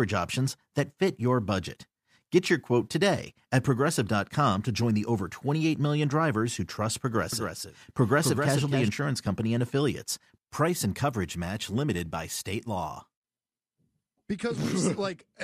options that fit your budget. Get your quote today at progressive.com to join the over 28 million drivers who trust Progressive. Progressive Casualty Insurance Company and Affiliates. Price and coverage match limited by state law. Because, like, eh,